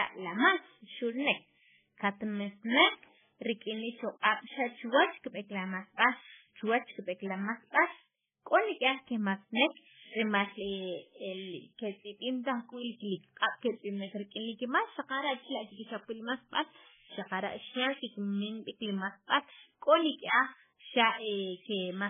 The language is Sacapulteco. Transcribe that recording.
lamaax xulnek katmesnek rik'in li choq'ab' xa' xa' chuwach kib'eek la masb'aal chuwach kib'eek la masb'al k'o nik'yaj kemasnek rimal ketz'ib'in taj k'o wii' kiliqq'ab' ketz'ib'nek rik'in li maax xaqar' chila kichap wii' li masb'aal xaqara' kikmin b'iik li masb'al k'o nik'yaj xa'